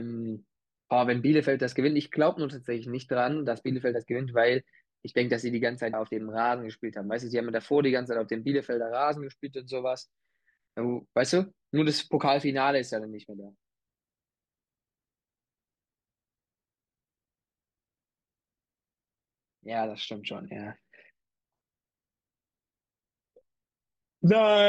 ähm, boah, wenn Bielefeld das gewinnt, ich glaube nur tatsächlich nicht dran, dass Bielefeld das gewinnt, weil ich denke, dass sie die ganze Zeit ja auf dem Rasen gespielt haben. Weißt du, sie haben ja davor die ganze Zeit auf dem Bielefelder Rasen gespielt und sowas. Ja, wo- Weißt du? Nur das Pokalfinale ist ja dann nicht mehr da. Ja, das stimmt schon, ja.